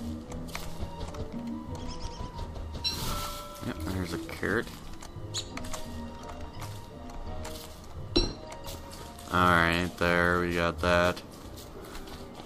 There's a carrot. Alright, there, we got that.